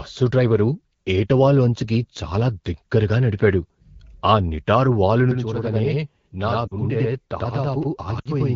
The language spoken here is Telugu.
బస్ డ్రైవరు ఏటవాలు అంచుకి చాలా దగ్గరగా నడిపాడు, ఆ నిటారు వాలుని చూడగానే నా గుండె దాదాపు ఆగిపోయింది.